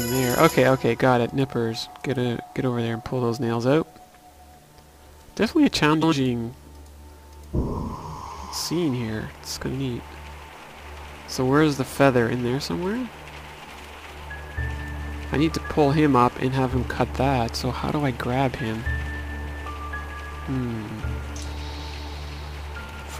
in there. Okay, okay, got it. Nippers, get a, get over there and pull those nails out. Definitely a challenging scene here. It's kind of neat. So where's the feather? In there somewhere? I need to pull him up and have him cut that, so how do I grab him? Hmm